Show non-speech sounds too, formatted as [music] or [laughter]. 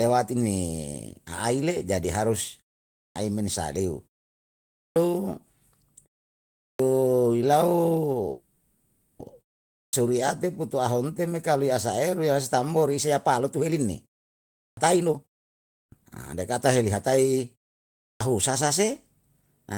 ini aai le jadi harus ai ni saliu. Lalu i lau asuriate putu ahonte me kalu asaeru ya si tam bo riseapalo tu helinni, hatai no [hesitation] andai kata heli hati husasa se, [hesitation]